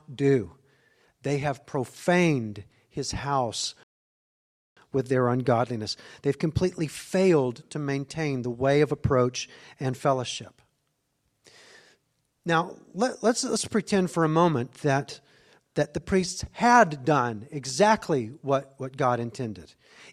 do. They have profaned his house with their ungodliness. They've completely failed to maintain the way of approach and fellowship. Now, let, us let's, let's pretend for a moment that, that the priests had done exactly what, what God intended